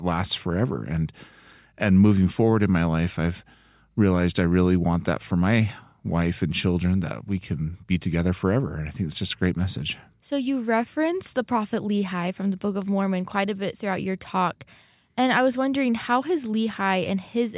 lasts forever. And and moving forward in my life, I've realized I really want that for my wife and children that we can be together forever. And I think it's just a great message. So, you reference the prophet Lehi from the Book of Mormon quite a bit throughout your talk. And I was wondering, how has Lehi and his